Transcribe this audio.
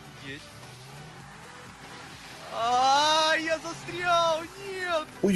Есть. А, -а, а, я застрял, нет.